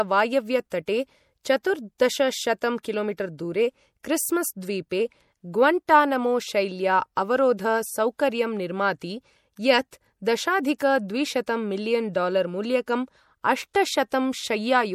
वायव्य तटे चतुर्दशशतं किलो मीटर् दूरे क्रिस्मस् द्वीपे ग्वन्टानमो शैल्या अवरोध सौकर्यम् निर्माति यत् दशाधिक द्विशतं मिलियन् डालार मूल्यकं, अष्टशतंशय्यायुक्तं